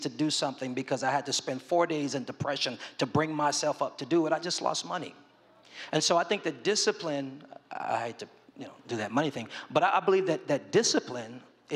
to do something because I had to spend four days in depression to bring myself up to do it, I just lost money. And so I think that discipline, I hate to you know, do that money thing, but I believe that, that discipline